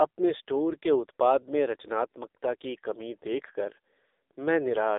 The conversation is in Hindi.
अपने स्टोर के उत्पाद में रचनात्मकता की कमी देख कर मैं निराश